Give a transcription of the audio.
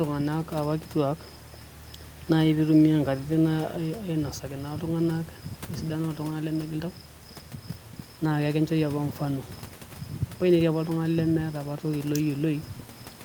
iltungana apa kituak nai peeituya inkatini ainosaki naa iltungana esidano iltunganak lemegil Tau naa kakinchori apa mufano ebaiki netii apa oltungani lemeeta toki oyuoloi